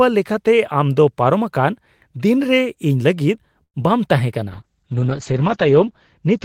ᱞᱮᱠᱟᱛᱮ, ᱟᱢ ᱫᱚ ᱯᱟᱨᱚᱢᱟᱠᱟᱱ ᱫᱤᱱᱨᱮ ᱤᱧ ᱞᱟᱹᱜᱤᱫ ᱵᱟᱢ ᱛᱟᱦᱮᱸᱠᱟᱱᱟ ᱾ ᱱᱩᱱᱟᱹᱜ ᱥᱮᱨᱢᱟ ᱛᱟᱭᱚᱢ ᱱᱤᱛᱚᱜ